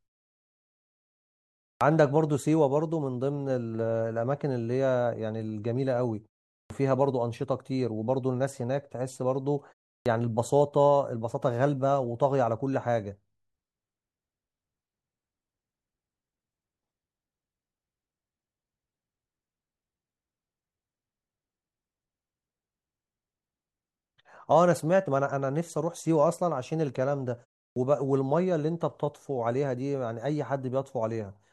عندك برضو سيوة برضو من ضمن ال- الأماكن اللي هي يعني الجميلة قوي وفيها برضو أنشطة كتير وبرضو الناس هناك تحس برضو يعني البساطة البساطة غالبة وطاغية على كل حاجة اه انا سمعت ما انا انا نفسي اروح سيوه اصلا عشان الكلام ده وب... والميه اللي انت بتطفو عليها دي يعني اي حد بيطفو عليها